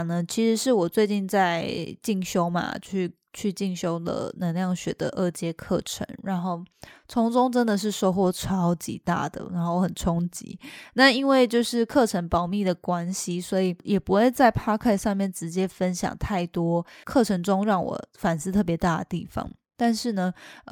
呢，其实是我最近在进修嘛，去去进修了能量学的二阶课程，然后。从中真的是收获超级大的，然后很冲击。那因为就是课程保密的关系，所以也不会在 p o c a t 上面直接分享太多课程中让我反思特别大的地方。但是呢，